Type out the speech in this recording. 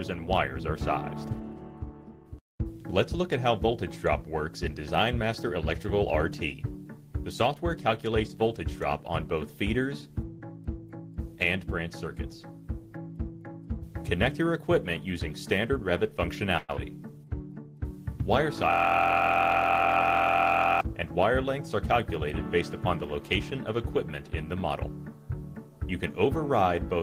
and wires are sized let's look at how voltage drop works in Design Master Electrical RT. The software calculates voltage drop on both feeders and branch circuits. Connect your equipment using standard Revit functionality. Wire sizes and wire lengths are calculated based upon the location of equipment in the model. You can override both